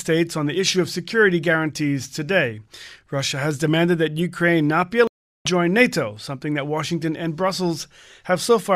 States on the issue of security guarantees today. Russia has demanded that Ukraine not be allowed join NATO, something that Washington and Brussels have so far